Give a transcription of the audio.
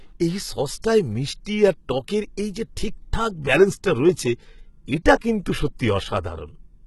এই সসটায় মিষ্টি আর টকের এই যে ঠিকঠাক ব্যালেন্সটা রয়েছে, এটা কিন্তু সত্যি অসাধারণ!